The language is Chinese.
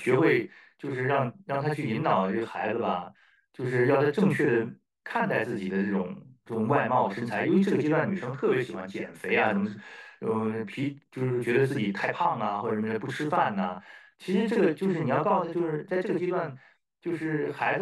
学会，就是让让他去引导这个孩子吧，就是要他正确的看待自己的这种这种外貌和身材。由于这个阶段女生特别喜欢减肥啊，什么是，呃，皮就是觉得自己太胖啊，或者什么不吃饭呐、其实这个就是你要告诉他，就是在这个阶段，就是孩子